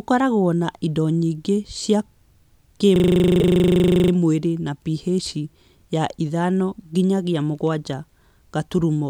ũkoragwo na indo nyingĩ cia kĩĩmwĩrĩ na PH ya ithano nginyagia mũgwanja gaturumo